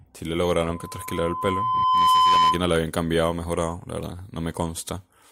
Sí le lograron que trasquilar el pelo. No sé si la máquina la habían cambiado o mejorado, la verdad, no me consta.